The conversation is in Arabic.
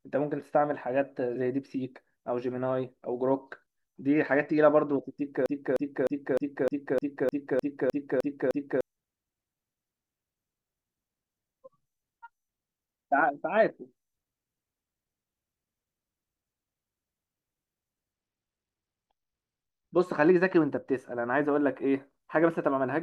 انت ممكن تستعمل حاجات آه، زي ديب سيك او جيميناي او جروك دي حاجات تقيله برضه وتديك آه، ساع- ساعات بص خليك ذكي وانت بتسال انا عايز اقول لك ايه حاجه بس تبع